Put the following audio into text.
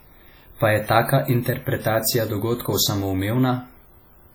Pa je taka interpretacija dogodkov samoumevna?